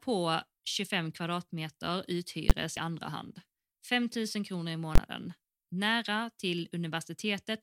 på 25 kvadratmeter uthyres andra hand. 5 000 kronor i månaden. Nära till universitetet